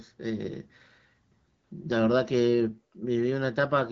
Eh, la verdad que viví una etapa que